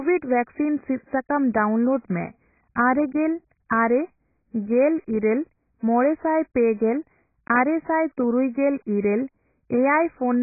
Covid vaccine ᱥᱤᱫ ᱥᱟᱠᱟᱢ download ᱢᱮ ᱟᱨᱮᱜᱮᱞ ᱟᱨᱮ, ᱜᱮᱞ ᱤᱨᱟᱹᱞ, ᱢᱚᱲᱮᱥᱟᱭ ᱯᱮ ᱜᱮᱞ ,ᱟᱨᱮᱥᱟᱭ ᱛᱩᱨᱩᱭᱜᱮᱞ ᱤᱨᱟᱹᱞ, ᱮᱭᱟᱭ ᱯᱷᱚᱱ